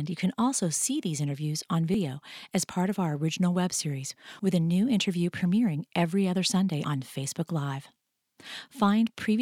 you can also see these interviews on video as part of our original web series, with a new interview premiering every other Sunday on Facebook Live. Find previously